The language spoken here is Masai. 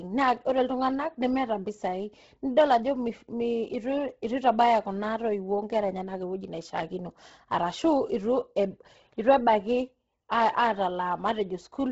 naa ore iltung'ana meeta mpisai nidol Ajo eitu eitabaya Kuna toyiwuo enkera enye ewueji naishakino ashu eitu ebaiki alaak matejo sukuul